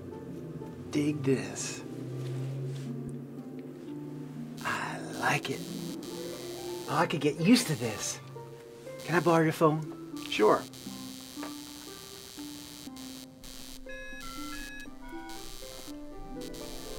Dig this. I like it. Oh, I could get used to this. Can I borrow your phone? Sure.